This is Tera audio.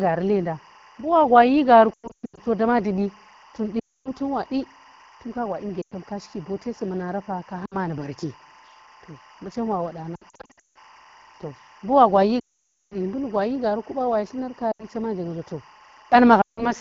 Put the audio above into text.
gaari lendang, mbu wa gwa yi gaari ku, nga za to da ma dubi mbu tun wa di tun ka gwa dyi nuge cham kashi ki bote si muna rafa ka hama nu baarke to mbu chem wa wada na kep, mbu wa gwayi gaariku ba, wayi tlumar kaari chema nje nga za to qanma gha maasi